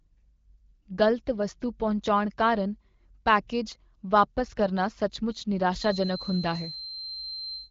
ਗ਼ਲਤ ਵਸਤੂ ਪਹੁੰਚਾਉਣ ਕਾਰਨ ਪੈਕੇਜ ਵਾਪਸ ਕਰਨਾ ਸੱਚਮੁੱਚ ਨਿਰਾਸ਼ਾਜਨਕ ਹੁੰਦਾ ਹੈ।